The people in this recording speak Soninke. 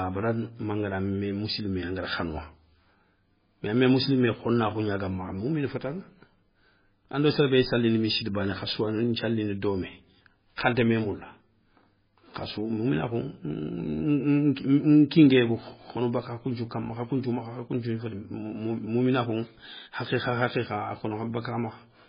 abadane mangada mé missilmé angada khanouwa. Mais amé moussilmé khonakhou gnagamakha moumini fétaŋa. Ando séré béyi salini missidé bané khassou ya nthialini domé khanta mé moula, khassou mouminakhou nkingué khonou baka khakou nthiou khama khakou nthiou makha, khakou nthiou féti mouminakhouŋa. hakhikha hakhikha a khono kha bakka kha makha.